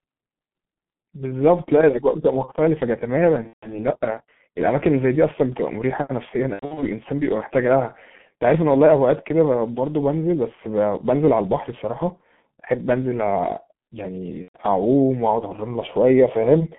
بالظبط لا الاجواء بتبقى مختلفه جا- تماما يعني لا الاماكن اللي زي دي اصلا بتبقى مريحه نفسيا او الانسان بيبقى محتاج لها انت عارف ان والله اوقات كده ب- برضه بنزل بس ب- بنزل على البحر بصراحه بحب انزل أ- يعني اعوم واقعد على الرمله شويه فاهم